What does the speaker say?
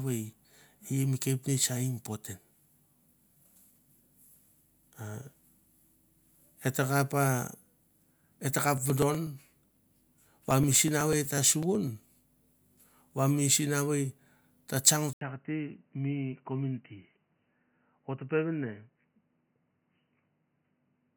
e i mi kepnets a important. E ta kap a e takap vodon va mi sinavei et ta suvon, va mi sinavei ta tsang vatsakte mi kominiti, ot peven ne,